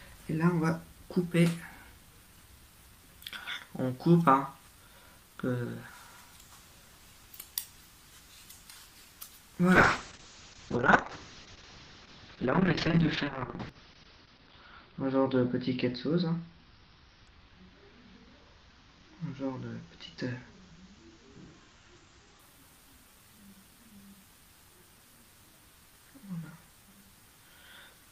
Et là, on va couper. On coupe, hein. Que... Voilà. Voilà. Là, on essaye de faire un, genre de petit quête hein. Un genre de petite... Euh,